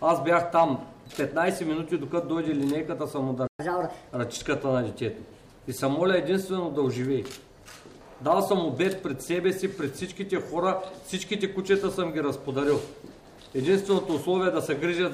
Аз бях там 15 минути, докато дойде линейката, съм удържал ръчичката на детето. И съм моля единствено да оживее. Дал съм обед пред себе си, пред всичките хора, всичките кучета съм ги разподарил. Единственото условие е да се грижат